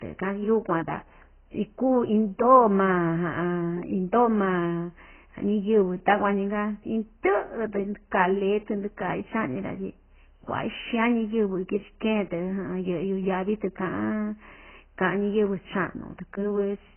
ka yukuan ta ikuu indoo ma indoo maa ñiyɨvɨ takuan‑ñi‑ka indɨ'ɨ‑tɨ ndɨ‑kaa lee‑tɨ ndɨ‑kaa icha'ñi‑ra tyi kua'a xaan ñiyɨvɨ ikichi keen‑tɨ yɨ'ɨ yu'u yavi‑tɨ ka'an ka'an ñiyɨvɨ cha'nu takɨ́vɨ